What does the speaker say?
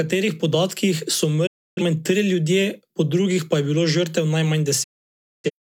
nekaterih podatkih so umrli najmanj trije ljudje, po drugih pa je bilo žrtev najmanj deset.